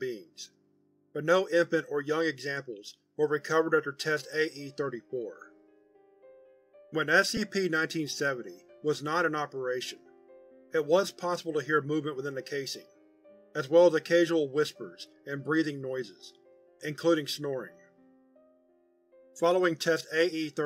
beings but no infant or young examples were recovered after Test AE-34. When SCP-1970 was not in operation, it was possible to hear movement within the casing, as well as occasional whispers and breathing noises, including snoring. Following Test